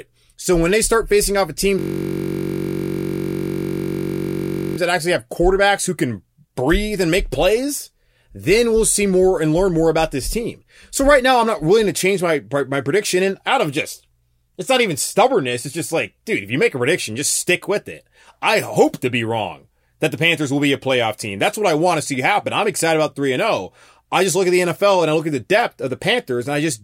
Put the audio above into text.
it. So when they start facing off of teams that actually have quarterbacks who can breathe and make plays, then we'll see more and learn more about this team. So right now, I'm not willing to change my my prediction, and out of just it's not even stubbornness. It's just like, dude, if you make a prediction, just stick with it. I hope to be wrong that the Panthers will be a playoff team. That's what I want to see happen. I'm excited about 3 and 0. I just look at the NFL and I look at the depth of the Panthers and I just